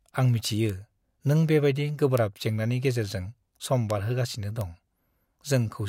आं मिथियो नों बेबायदि गोब्राब जेंनानि गेजेरजों सम बारहोगासिनो दं। जों